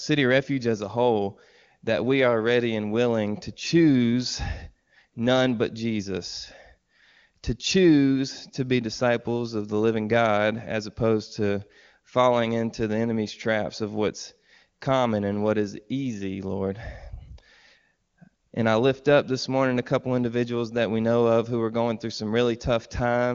City Refuge as a whole that we are ready and willing to choose none but Jesus, to choose to be disciples of the living God as opposed to falling into the enemy's traps of what's common and what is easy, Lord. And I lift up this morning a couple individuals that we know of who are going through some really tough times